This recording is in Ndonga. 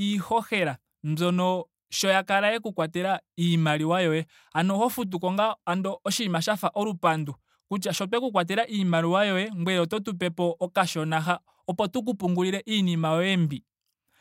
iiihohela mbyono sho ya kala yeku kwatela iimaliwa yoye. Ano ho futuko ngaa ando oshinima sha fa olupandu kutya sho tweku kwatela iimaliwa yoye ngoye oto tu pepo okashona ha opo tu ku pungulile iinima yoye mbi.